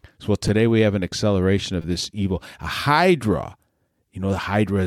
So well, today we have an acceleration of this evil, a hydra. You know, the hydra